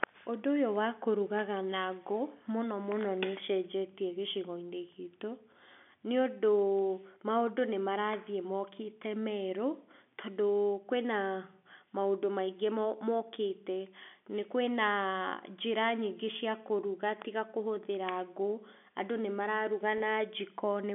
Ũndũ ũyũ wa kũrugaga na ngũ mũnomũno nĩ ũcenjetie gĩcigo-inĩ gitũ nĩũndũ maũndũ nĩ marathiĩ mokĩte merũ, tondũ kwĩna maũndũ maingĩ mokĩte. Kwĩna njĩra nyingĩ cia kũruga tiga kũhũthĩra ngũ, andũ nĩ mararuga na njiko,